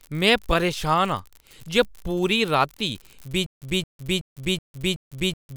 में परेशान आं जे पूरी राती बिजली